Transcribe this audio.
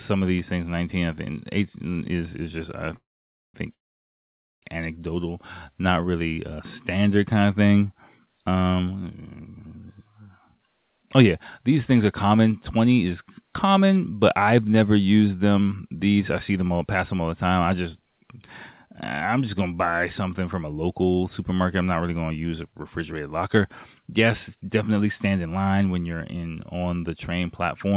some of these things 19 i think 18 is is just i think anecdotal not really a standard kind of thing um, oh yeah these things are common 20 is common but i've never used them these i see them all pass them all the time i just i'm just gonna buy something from a local supermarket i'm not really gonna use a refrigerated locker yes definitely stand in line when you're in on the train platform